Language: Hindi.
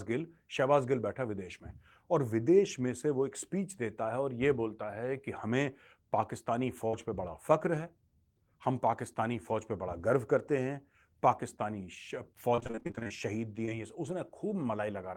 गिल शहबाज गिल बैठा विदेश में और विदेश में से वो एक स्पीच देता है और ये बोलता है कि हमें पाकिस्तानी फ़ौज पे बड़ा फ़ख्र है हम पाकिस्तानी फ़ौज पे बड़ा गर्व करते हैं पाकिस्तानी फ़ौज ने कितने शहीद दिए हैं उसने खूब मलाई लगा